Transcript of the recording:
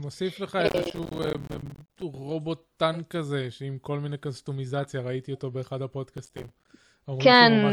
מוסיף לך אה, איזשהו רובוט טנק כזה, שעם כל מיני קסטומיזציה, ראיתי אותו באחד הפודקאסטים. כן. אומרים שהוא כן. ממש